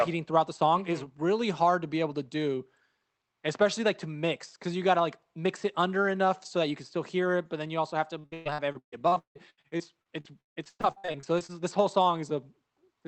repeating throughout the song, mm-hmm. is really hard to be able to do. Especially like to mix because you gotta like mix it under enough so that you can still hear it, but then you also have to be able to have everybody above it. It's it's it's a tough thing. So this is this whole song is a